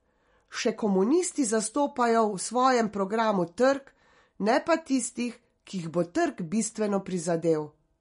Še komunisti zastopajo v svojem programu trg, ne pa tistih, ki jih bo trg bistveno prizadel.